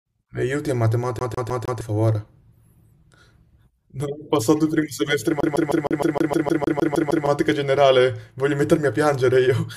Mi aiuti a matematica, favore. Non ho passato il primo semestre in matematica generale, voglio mettermi a piangere io.